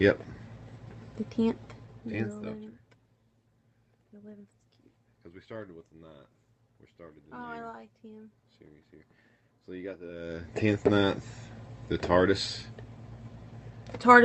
Yep. The 10th. 10th Doctor. The 11th is cute. Because we started with the 9th. We started the Oh, I liked him. Series here. So you got the 10th, 9th, the TARDIS. The TARDIS